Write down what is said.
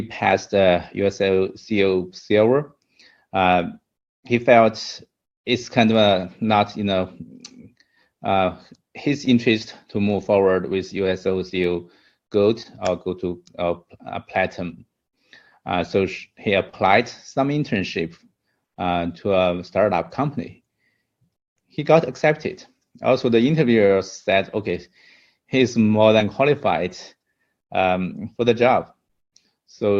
passed the silver, he felt it's kind of not, you know, his interest to move forward with USACO gold or go to uh, platinum. Uh, so he applied some internship uh, to a startup company. He got accepted. Also, the interviewer said, okay, he's more than qualified um, for the job. So